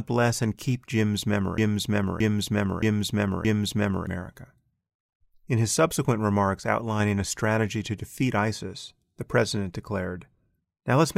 bless and keep Jim's memory, America. In his subsequent remarks outlining a strategy to defeat ISIS, the president declared Now let's